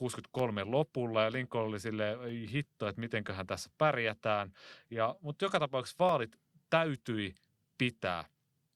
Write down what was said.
63 lopulla ja Lincoln oli sille hitto, että mitenköhän tässä pärjätään. Ja, mutta joka tapauksessa vaalit täytyi pitää.